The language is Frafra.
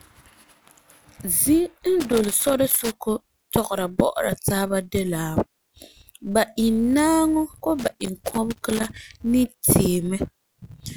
Zim n doli sɔrɔsɛko tɔgera bɔ'ɔra taaba de la, ba iŋnaaŋɔ koo ba inkɔbegɔ la ni tee mɛ.